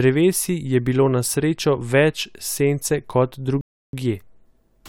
drevesi je bilo na srečo več sence kot drugje.